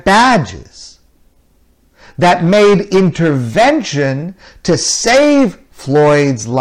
badges that made intervention to save Floyd's